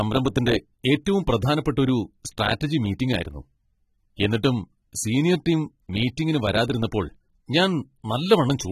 സംരഭത്തിൻ്റെ ഏറ്റവും പ്രധാനപ്പെട്ട ഒരു സ്ട്രാറ്റജി മീറ്റിങ് ആയിരുന്നു, എന്നിട്ടും സീനിയർ ടീം മീറ്റിങ്ങിന് വരാതിരുന്നപ്പോൾ ഞാൻ നല്ലവണ്ണം